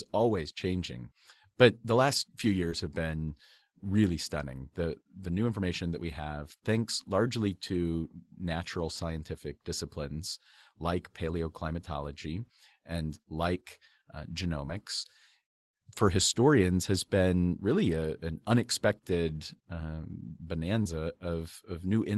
always changing. But the last few years have been really stunning. The the new information that we have, thanks largely to natural scientific disciplines like paleoclimatology and like uh, genomics, for historians has been really a, an unexpected um, bonanza of of new